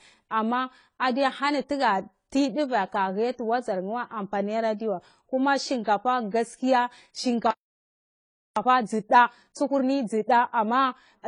amma adehani tuka ti dva ka hiyahi wazarkyiwa ampaniyaraduwa kuma shinkafa kaskoya shinkafa tzu ta tzuhumo tzu ta amma